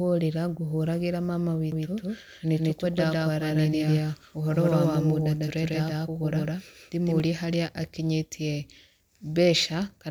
kũhũrĩra, ngũhũragĩra mama witũ, na nĩ tũkwendaga kwaranĩria ũhoro wa mũgũnda tũrendaga kũgũra, ndĩmũrie harĩa akinyĩtie mbeca, kana